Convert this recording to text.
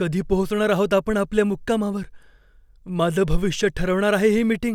कधी पोचणार आहोत आपण आपल्या मुक्कामावर? माझं भविष्य ठरवणार आहे ही मीटिंग.